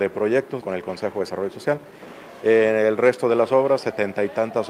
de proyectos, con el Consejo de Desarrollo Social el resto de las obras, setenta y tantas